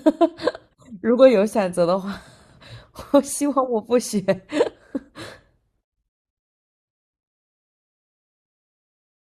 如果有选择的话，我希望我不学。